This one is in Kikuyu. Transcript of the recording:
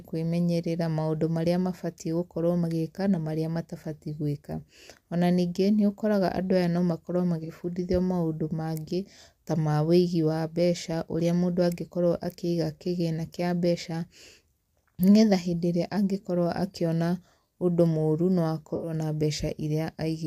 kwĩmenyerera, maũndũ marĩa mabatie gũkorwo magĩka na marĩa matabatie gwĩka. Ona ningĩ, nĩ ũkoraga andũ aya no makorwo magĩbundithio maũndũ mangĩ, ta ma ũigi wa mbeca, ũrĩa mũndũ angĩkorwo akĩiga kĩgĩna kĩa mbeca, nĩgetha hĩndĩ ĩra angĩkorwo akĩona ũndũ mũru, no akorwo na mbeca iria